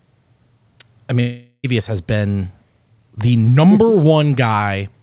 I mean, Kentavious has been the number one guy